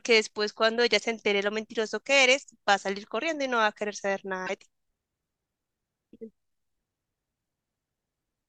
porque después cuando ella se entere lo mentiroso que eres, va a salir corriendo y no va a querer saber nada de ti.